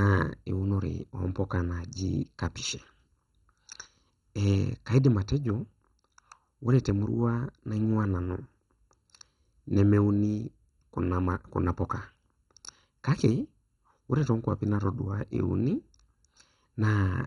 naa eunore oo mbuka naaji kapish, kaidim atejo ore temurua naing'ua nanu nemeuni Kuna puka, kake ore too nkwapi natadua euni naa